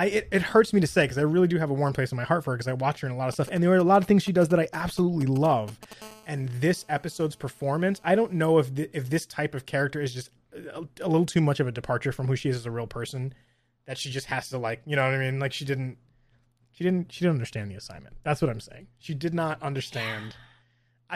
I it, it hurts me to say because I really do have a warm place in my heart for her because I watch her in a lot of stuff, and there are a lot of things she does that I absolutely love. And this episode's performance, I don't know if if this type of character is just a, a little too much of a departure from who she is as a real person, that she just has to like, you know what I mean? Like she didn't, she didn't, she didn't understand the assignment. That's what I'm saying. She did not understand.